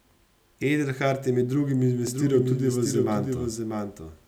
Edelhart je med drugim investiral tudi v Zemanto.